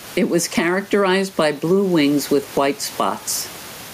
It was characterized by blue wings with white spots.